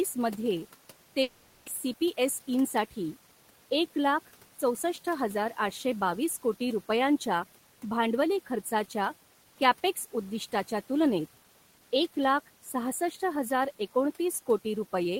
वीस मध्ये सीपीएसईंसाठी एक लाख चौसष्ट हजार आठशे बावीस कोटी रुपयांच्या भांडवली खर्चाच्या कॅपेक्स उद्दिष्टाच्या तुलनेत एक लाख सहासष्ट हजार एकोणतीस कोटी रुपये